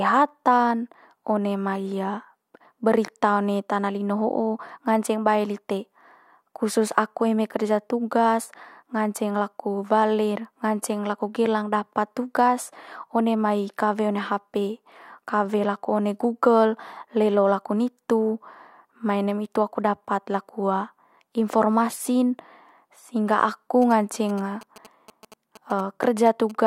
kesehatan, one mai berita one tana lino ho'o nganceng bae lite. Khusus aku eme kerja tugas nganceng laku wale'r, nganceng laku gelang dapat tugas, one mai kawe one hape. Kawe laku one google, lelo laku nitu, mai one mai itu aku dapat laku informasi'n sehingga aku nganceng kerja